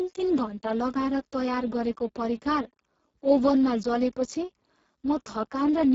तिन घन्टा लगाएर तयार गरेको परिकार ओभनमा जलेपछि म थकान र